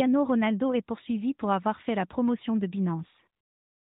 Cristiano Ronaldo est poursuivi pour avoir fait la promotion de Binance.